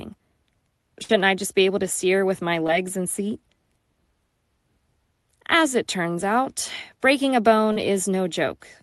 Shouldn't I just be able to steer with my legs and seat? As it turns out, breaking a bone is no joke,